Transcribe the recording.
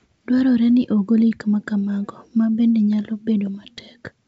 Dwarore ni ogol gik ma kamago, ma bende nyalo bedo matek.